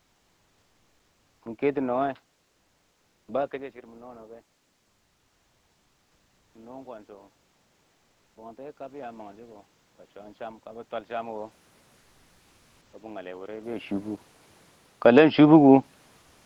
mɪ kɛtʊ nɔ wɛ, ba kɛshɛ shɪrr mɪ nɔ nɔ wɛ kɛ, mɪ nɔ ɪng kwaan shɔ wɔ. bwangtɛ kabɪ yang mangshɪ kɔ, bɪ swa ɪng sham, kabɪ twal sham wʊ kɔ, kɔn bɪ ngale wʊrɛ bɛɛ a shʊbʊ, ka lam shʊbʊ kʊ,